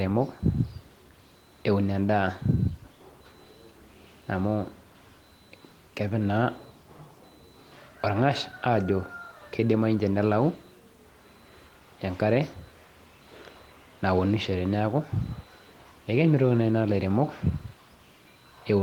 lairemok eun endaa amu kepi na orngash ajo kidimayu nelau enkare neaku ekintoki naa ina laremok